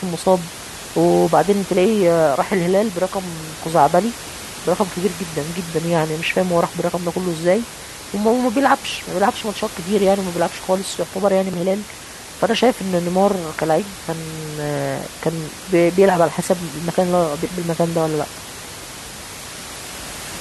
مصاب وبعدين تلاقيه آه، راح الهلال برقم خزعبلي برقم كبير جدا جدا يعني مش فاهم هو راح بالرقم ده كله ازاي وما ما بيلعبش ما بيلعبش ماتشات كتير يعني ما بيلعبش خالص يعتبر يعني مع الهلال فانا شايف ان نيمار كلاعب كان آه، كان بي- بيلعب على حسب المكان اللي هو بيحب المكان ده ولا لا